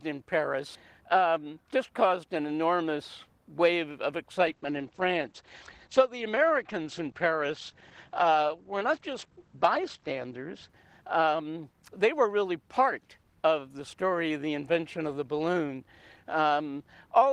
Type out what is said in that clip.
in Paris, um, this caused an enormous wave of excitement in France. So the Americans in Paris uh, were not just bystanders, um, they were really part of the story of the invention of the balloon. Um, all